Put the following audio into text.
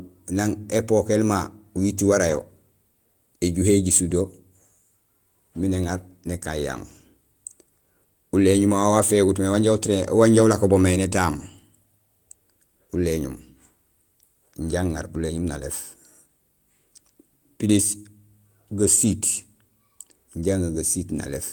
nang épokéél ma béŋa ujiit wara yo, éyuhé éjisul do miin éŋaar nakaan yang, uléñun wawu wafégut mé wanja ulako bo mé nétaam, uléñun, inkja aŋaar uléñun nakaan bulééf plus gasiit, inja aŋa gasiit nalééf